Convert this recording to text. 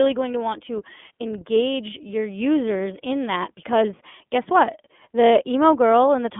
really going to want to engage your users in that because guess what? The emo girl and the